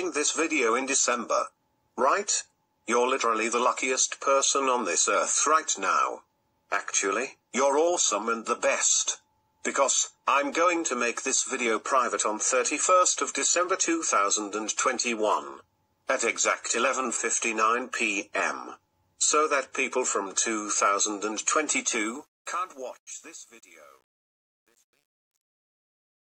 this video in December. Right? You're literally the luckiest person on this earth right now. Actually, you're awesome and the best. Because, I'm going to make this video private on 31st of December 2021. At exact 11.59 pm. So that people from 2022, can't watch this video. This means, you are currently